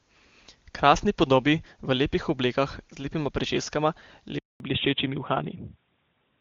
Krasni podobi, v lepih oblekah, z lepima pričeskama, lepimi bleščečimi uhani.